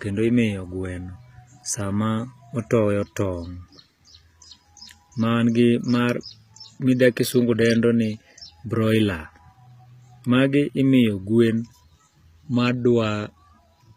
kendo imiyo gweno sama otoyo tong'. Man gi mar ma kisungu dendo ni broiler, magi imiyo gwen ma dwa